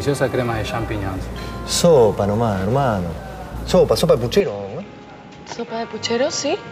deliciosa crema de champiñones. Sopa nomás, hermano. Sopa, sopa de puchero, Sopa de puchero, sí.